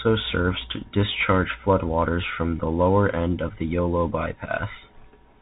serves to discharge floodwaters from the lower end of the Yolo Bypass.